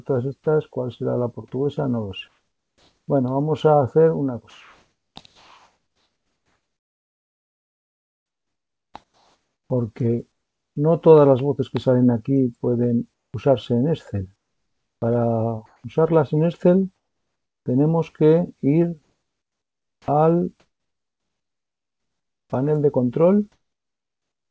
todas estas, ¿cuál será la portuguesa? No lo sé. Bueno, vamos a hacer una cosa. porque no todas las voces que salen aquí pueden usarse en Excel. Para usarlas en Excel tenemos que ir al panel de control